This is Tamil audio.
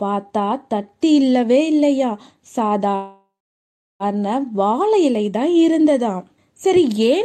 பார்த்தா தட்டி இல்லவே இல்லையா சாதாரண வாழை இலை தான் இருந்ததாம் சரி